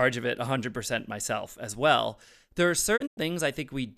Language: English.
charge of it 100% myself as well. There are certain things I think we